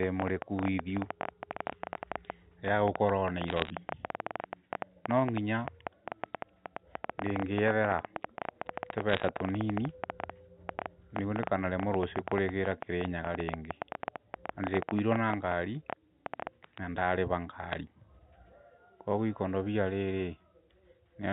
ndĩmũrĩkuithiu rĩagũkora o Nairobi. No nginya rĩngĩyethera tũbeca tũnini nĩguo ndikanaremwo rũciũ kũrĩgĩra Kĩrĩnyaga rĩngĩ, na nĩrĩkuirwo na ngari na ndarĩba ngari. Koguo ikondabia rĩrĩ